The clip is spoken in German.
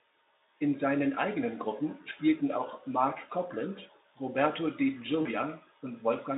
In seinen eigenen Gruppen spielten auch Marc Copland, Roberto di Gioia und Wolfgang